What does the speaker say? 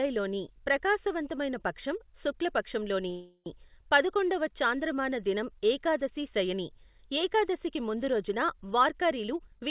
లోని ప్రకాశవంతమైన పక్షం శుక్ల పక్షం లోని పదకొండవ చాంద్రమాన దినం ఏకాదశి శయనీ, ఏకాదశికి ముందు రోజున వార్కారీలు